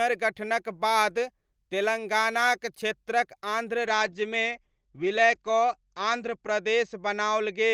पुनर्गठनक बाद तेलङ्गानाक क्षेत्रक आन्ध्र राज्यमे विलय कऽ आन्ध्र प्रदेश बनाओल